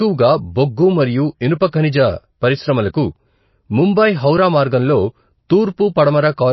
ఎక్కువగా బొగ్గు మరియు ఇనుప ఖనిజ పరిశ్రమలకు ముంబై హౌరా మార్గంలో తూర్పు పడమర